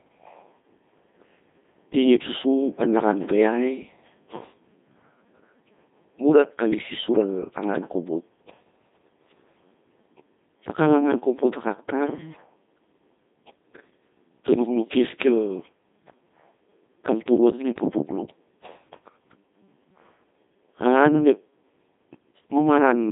ting ep susu lakan toh iahi, ap ur al isis sur al angan khobot. Na kal angan kobot akak tar, toh nuknuk kes el kaptur onep papukluk. Al an onep mamaran